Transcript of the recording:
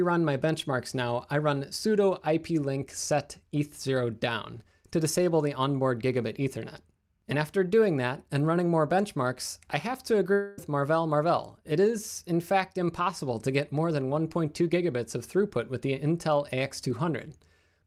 rerun my benchmarks now, I run sudo iplink set eth0 down to disable the onboard gigabit ethernet. And after doing that and running more benchmarks, I have to agree with Marvell Marvell. It is, in fact, impossible to get more than 1.2 gigabits of throughput with the Intel AX200.